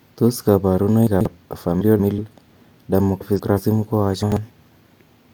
Tos kaborunoik ab familial dermographism ko achon?